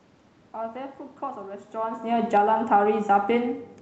are there food courts or restaurants near Jalan Tari Zapin